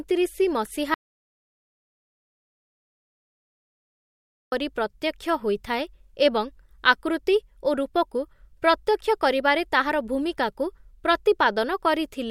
ପଇଁତିରିଶ ମସିହାରେ କିପରି ପ୍ରତ୍ୟକ୍ଷ ହୋଇଥାଏ ଏବଂ ଆକୃତି ଓ ରୂପକୁ ପ୍ରତ୍ୟକ୍ଷ କରିବାରେ ତାହାର ଭୂମିକାକୁ ପ୍ରତିପାଦନ କରିଥିଲେ